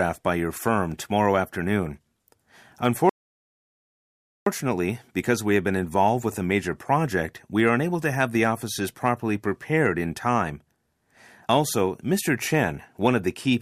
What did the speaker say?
by your firm tomorrow afternoon. Unfortunately, because we have been involved with a major project, we are unable to have the offices properly prepared in time. Also, Mr. Chen, one of the key